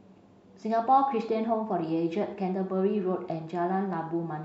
Singapore Christian Home for The Aged Canterbury Road and Jalan Labu